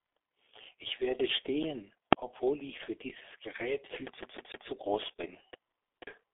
Ich werde stehen, obwohl ich für dieses Gerät viel zu groß bin.